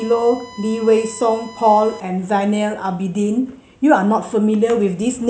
Susilo Lee Wei Song Paul and Zainal Abidin you are not familiar with these